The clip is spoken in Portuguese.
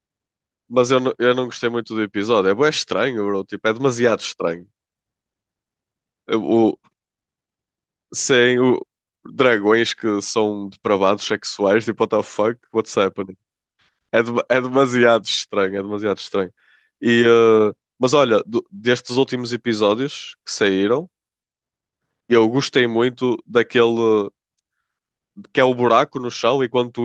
mas eu, não- eu não gostei muito do episódio. É bué estranho, bro, tipo, é demasiado estranho. O, sem o dragões que são depravados sexuais, tipo, what the fuck, what's happening? É, de- é demasiado estranho, é demasiado estranho. E, eh, mas olha, do- destes últimos episódios que saíram, eu gostei muito daquele que é o buraco no chão e quando tu